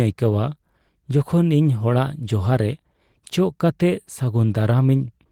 ᱟᱹᱭᱠᱟᱹᱣᱟ ᱡᱚᱠᱷᱚᱱ ᱤᱧ ᱦᱚᱲᱟᱜ ᱡᱚᱦᱟ ᱨᱮ ᱪᱚᱜ ᱠᱟᱛᱮ ᱥᱟᱹᱜᱩᱱ ᱫᱟᱨᱟᱢ ᱤᱧ